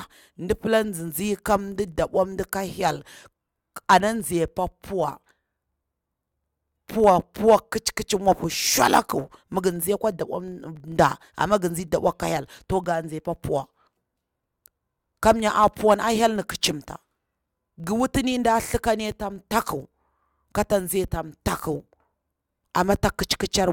ndipila tsitsi kamda dabwa mdi ko hyel ana tsi apa puwa puwa puwa kici kici mopu sholarku, mi gir nzi a tsi mda amma da bwak ka hyel nga nzi apa powa, kam nya a powan ai hyel ni kicim ta, ngi wuti ni nda thlikani ata rataku, kata nzi ata mtaku, amma ta kici kicari